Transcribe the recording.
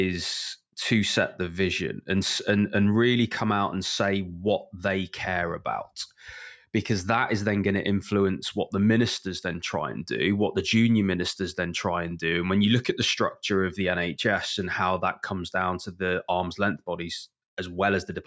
is to set the vision and and and really come out and say what they care about because that is then going to influence what the ministers then try and do, what the junior ministers then try and do. And when you look at the structure of the NHS and how that comes down to the arm's length bodies, as well as the